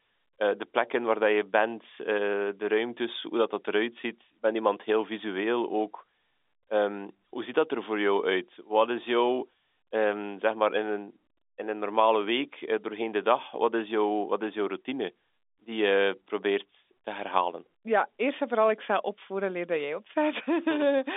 Eh, de plekken waar dat je bent, eh, de ruimtes, hoe dat, dat eruit ziet. Ik ben iemand heel visueel ook. Ehm, hoe ziet dat er voor jou uit? Wat is jouw, ehm, zeg maar, in een, in een normale week, eh, doorheen de dag, wat is, jouw, wat is jouw routine die je probeert te herhalen? Ja, eerst en vooral, ik sta opvoeren, leer dat jij opstaat.